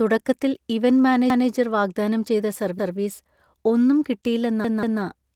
തുടക്കത്തിൽ event manager വാഗ്ദാനം ചെയ്ത സര്‍വീസ് ഒന്നും കിട്ടിയില്ലെന്നാ